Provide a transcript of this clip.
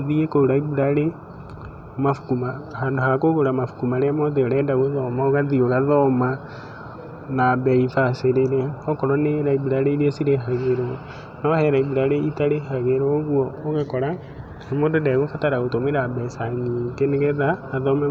ũthie kũu raiburarĩ handũ ha kũgũra mabuku marĩa mothe ũrenda gũthoma ũgathie ũgathoma na bei bacĩrĩre akorwo nĩ raiburarĩ iria irĩhagĩrwo, no he raiburarĩ iria itarĩhagĩrwo ũguo ũgakora mũndũ ndegũbatara gũtũmĩra mbeca nyingĩ nĩgetha athome